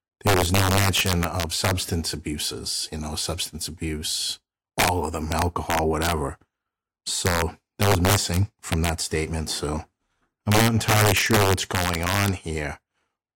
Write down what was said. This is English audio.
there was no mention of substance abuses, you know, substance abuse, all of them, alcohol, whatever. So that was missing from that statement. So I'm not entirely sure what's going on here.